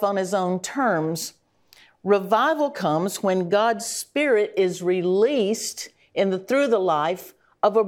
on his own terms. Revival comes when God's Spirit is released in the, through the life of a